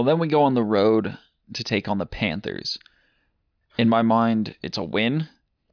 Well, then we go on the road to take on the Panthers. In my mind, it's a win,